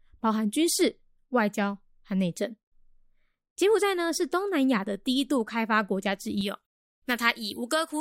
包含军事、外交和内政。柬埔寨呢是东南亚的第一度开发国家之一哦，那它以吴哥窟